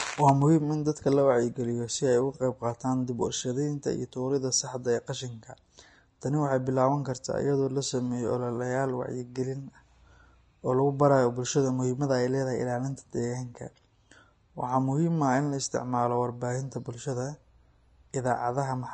Waa muhim ini dadka lawacya galiyo sii ay oga qebqatan bid ushidinta iyo turida saxda eeh qashinka, tani waxay bilabani karta ayado losameyo olalayal wacya galin oo lagubarayo bulshada muhimada ay ledahahy ilalinta deganka, waxa muhim ah laa istacmalo warbahinta bulshada, idacadaha